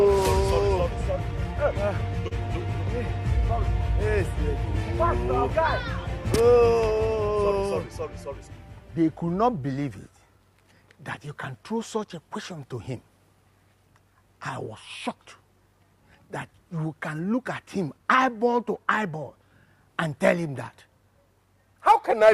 Sorry, sorry, sorry, sorry. Uh, no, no, no. Sorry. Yes, Oh! sorry, oh. sorry, sorry, sorry. They could not believe it that you can throw such a question to him. I was shocked that you can look at him eyeball to eyeball and tell him that. How can I